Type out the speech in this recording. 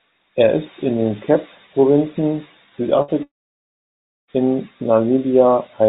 Er ist in den Cape-Provinzen Südafrikas in Namibia